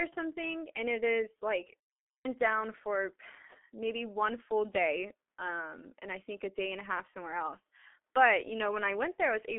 or something. And it is like went down for maybe one full day um, and I think a day and a half somewhere else. But, you know, when I went there, I was able